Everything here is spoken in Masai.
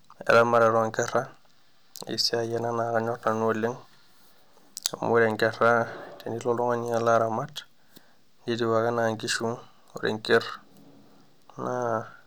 eramatata oonkera naa esiai ena naa kanyorr nanu oleng' amu ore inkera tenelotu oltungani aramat netiu ake enaa inkishu, ore enker naa